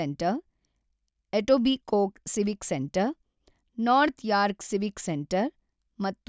centre, Etobicoke Civic Centre, North York Civic Centre ಮತ್ತು